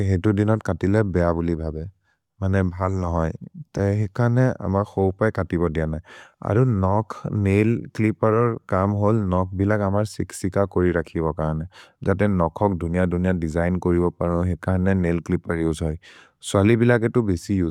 हेतु दिनत् कतिले बेअबोलि भबे। मने भल् नहोइ। ते हेकने अमर् खोपै कतिब दिय न। अरु नक्, नैल् च्लिप्पेर् और् कम् होल् नक् विलग् अमर् सिक्सिक कोरि रखिबो काने। जते नखोक् धुनिअ-धुनिअ देसिग्न् कोरिबो परो। हेकने नैल् च्लिप्पेर् उसे होइ। सुलि विलग् हेतु बिसि